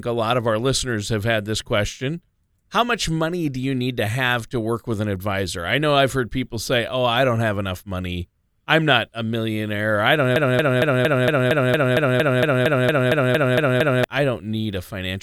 a lot of our listeners have had this question How much money do you need to have to work with an advisor? I know I've heard people say, Oh, I don't have enough money. I'm not a millionaire. I don't have I don't need a financial